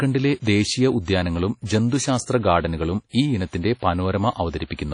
ജാർഖണ്ഡിലെ ദേശീയ ഉദ്യാനങ്ങളും ജന്തുശാസ്ത്ര ഗാർഡനുകളും ഈ ഇനത്തിന്റെ പനോരമ അവതരിപ്പിക്കുന്നു.